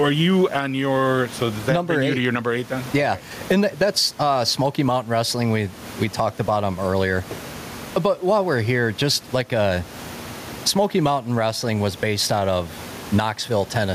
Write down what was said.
are you on your so does that number bring eight. you to your number eight then? Yeah, okay. and that's uh, Smoky Mountain Wrestling. We we talked about them earlier, but while we're here, just like a uh, Smoky Mountain Wrestling was based out of Knoxville, Tennessee,